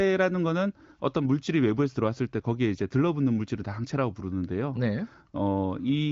항체라는 거는 어떤 물질이 외부에서 들어왔을 때 거기에 이제 들러붙는 물질을 다 항체라고 부르는데요. 네. 어, 이